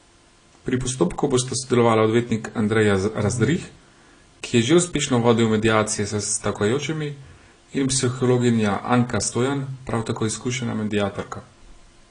Pri postopku bosta sodelovala odvetnik Andrej Razdrih, ki je že uspešno vodil mediacije s stavkajočimi, in psihologinja Anka Stojan, prav tako izkušena mediatorka.